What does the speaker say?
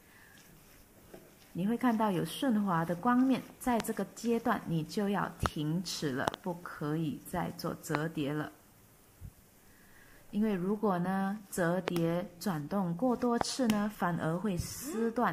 你会看到有顺滑的光面，在这个阶段你就要停止了，不可以再做折叠了，因为如果呢折叠转动过多次呢，反而会撕断